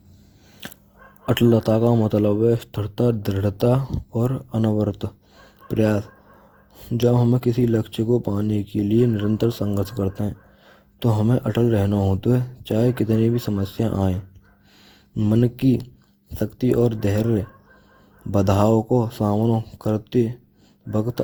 Atlata ka matlab h stharta dhradta aur anavarta prayas. Jab hame kisi lakshya ko pane ke liye niyatrat sangharsh krte h to hame atal rhno hot h chahe kitni bhi samasya aye. Man ki shakti aur dharya badhao ko samna krti waqt